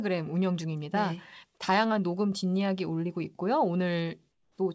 운영 중입니다. 네. 다양한 녹음 뒷이야기 올리고 있고요. 오늘 또